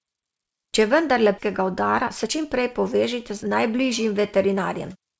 Če vendarle vročinskega udara, se čim prej povežite z najbližjim veterinarjem.